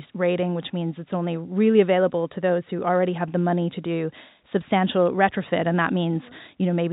rating, which means it's only really available to those who already have the money to do substantial retrofit, and that means you know maybe